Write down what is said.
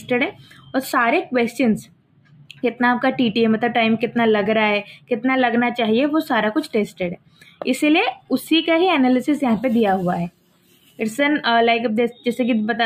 tested है और सारे क्वेश्चंस कितना आपका टी टी है मतलब टाइम कितना लग रहा है कितना लगना चाहिए वो सारा कुछ टेस्टेड है इसीलिए उसी का ही एनालिसिस यहाँ पे दिया हुआ है इट्स एन लाइक अब जैसे कि बता